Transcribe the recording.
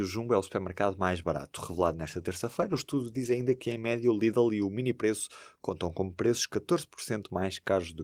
o Jumbo é o supermercado mais barato. Revelado nesta terça-feira, o estudo diz ainda que, em média, o Lidl e o Mini Preço contam com preços 14% mais caros do